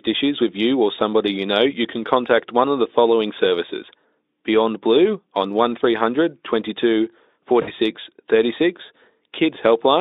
issues with you or somebody you know, you can contact one of the following services Beyond Blue on 1300 22 46 36, Kids Helpline